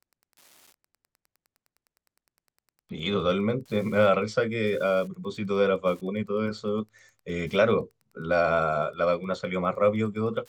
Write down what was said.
Sí, totalmente. Me da risa que a propósito de las vacunas y todo eso, eh, claro, la, la vacuna salió más rápido que otras